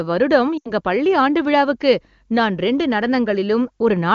வருடம் எங்க பள்ளி ஆண்டு விழாவுக்கு நான் ரெண்டு நடனங்களிலும், ஒரு